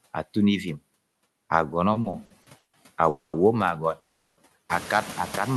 atun ivim, agọnọ mọ, awobo mo agot, akat